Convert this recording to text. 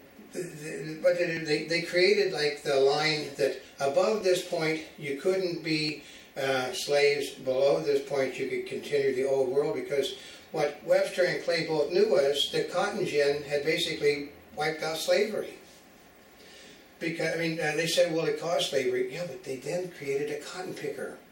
but they, they created like the line that above this point you couldn't be uh, slaves, below this point you could continue the old world because what Webster and Clay both knew was that cotton gin had basically wiped out slavery. Because, I mean, uh, they said, well, it caused slavery. Yeah, but they then created a cotton picker.